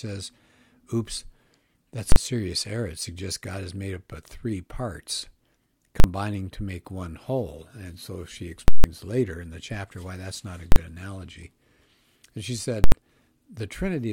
says, oops, that's a serious error. It suggests God is made up of three parts combining to make one whole. And so she explains later in the chapter why that's not a good analogy. And she said, the Trinity